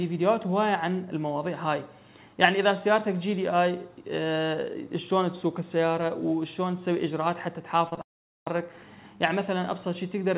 فيديوهات هوايه عن المواضيع هاي يعني اذا سيارتك جي دي اي شلون تسوق السياره وشلون تسوي اجراءات حتى تحافظ المحرك يعني مثلا ابسط شيء تقدر